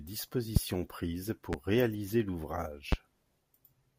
dispositions prises pour réaliser l’ouvrage.